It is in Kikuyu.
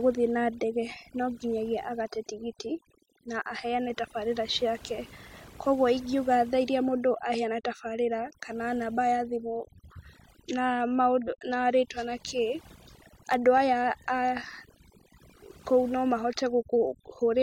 gũthiĩ na ndege no nginyagi mũndũ agate tigiti na aheana tabarĩra ciake. Kwoguo ingiuga tha iria mũndũ aheana tabarĩra, kana namba ya thimũ, na maũndũ, na rĩtwa na kĩĩ, andũ aya a kũu no mahote gũkũhũrĩra